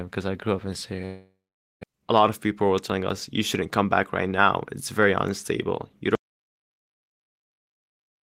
because I grew up in Syria. A lot of people were telling us, you shouldn't come back right now. It's very unstable. You don't